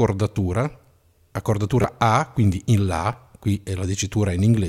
accordatura, accordatura A, quindi in là, qui è eh, la dicitura in